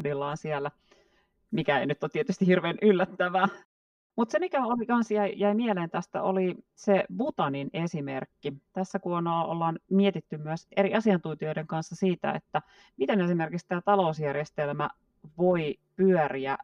kohdillaan siellä mikä ei nyt ole tietysti hirveän yllättävää. Mutta se, mikä oli kans jäi, jäi mieleen tästä, oli se Butanin esimerkki. Tässä kun ollaan mietitty myös eri asiantuntijoiden kanssa siitä, että miten esimerkiksi tämä talousjärjestelmä voi pyöriä